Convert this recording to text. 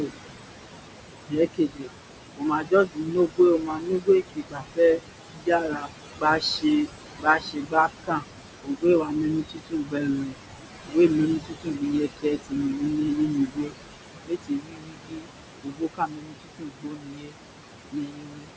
re dere kee de, mo ma gua ne ogho o, wo ma ne ogho no we ke gba fe gbe ara gba se, gba se gba kan we ēē wo ma emi tun tun gbere o ogho ēē mu ani tun tun gbe ire ye te me ri ni eye we, me e teri gin ogho kee mu emi tun tun gbe ireye ni eye.